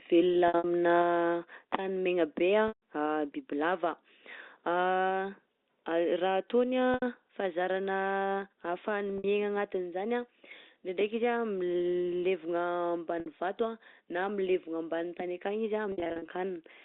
mivelona aminà tany maigna be anh bibilava raha ataony anh fahazarana ahafahany miaigna agnatin'zany anh ndraindraika izy anh mil- levigna ambany vato anh na milevogna ambany tany akagny izy anh miaran-kanina,